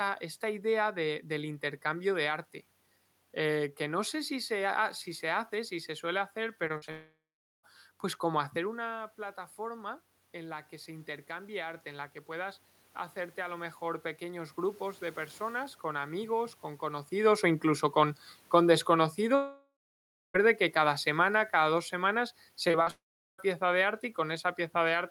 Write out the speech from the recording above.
idea del intercambio de arte, eh, que no sé si se, hace, si se suele hacer, pero se pues como hacer una plataforma en la que se intercambie arte, en la que puedas hacerte a lo mejor pequeños grupos de personas, con amigos, con conocidos o incluso con, con, desconocidos, acuerde que cada semana, cada dos semanas, se va a pieza de arte y con esa pieza de arte